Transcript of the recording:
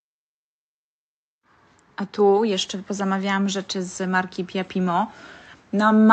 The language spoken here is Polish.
A tu jeszcze pozamawiałam rzeczy z marki Piapimo. Na